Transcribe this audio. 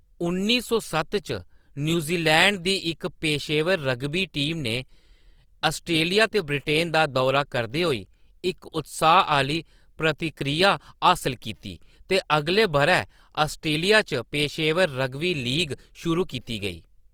उन्नी सौ सत्त च, न्यूज़ीलैंड दी इक पेशेवर रग्बी टीम ने ऑस्ट्रेलिया ते ब्रिटेन दा दौरा करदे होई इक उत्साह्‌‌ आह्‌‌ली प्रतिक्रिया हासल कीती, ते अगले बʼरै ऑस्ट्रेलिया च पेशेवर रग्बी लीग शुरू कीती गेई।